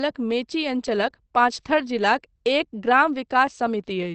मेची अञ्चलक पाँचथर जिलाक एक ग्राम विकास समिति